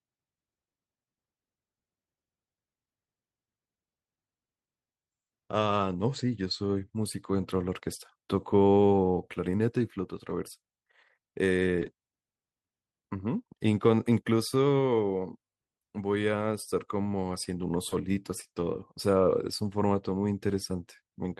Ah, no, sí, yo soy músico dentro de la orquesta. Toco clarinete y flauta traversa. Eh, ujú, incon- incluso voy a estar como haciendo unos solitos y todo. O sea, es un formato muy interesante. Me